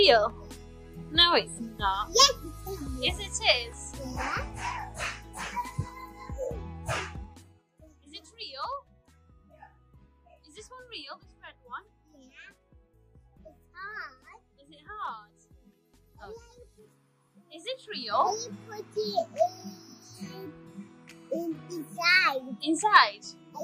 real? No, it's not. Yes, it is. Is it real? Is this one real? This red one? Yeah. It's hard. Is it hard? Okay. Is it real? We put it in, in inside. Inside?